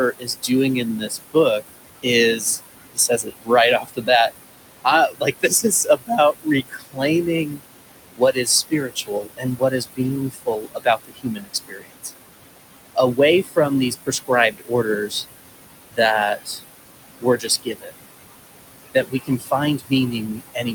is doing in this book is he says it right off the bat. I, like this is about reclaiming what is spiritual and what is meaningful about the human experience away from these prescribed orders that were just given that we can find meaning anywhere